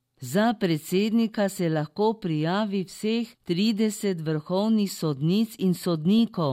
Za predsednika se lahko prijavi vseh trideset vrhovnih sodnic in sodnikov.